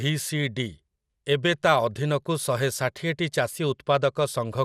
ଏବେ ତା' ଅଧୀନକୁ ଶହେ ଷାଠିଏଟି ଚାଷୀ ଉତ୍ପାଦକ ସଂଘକୁ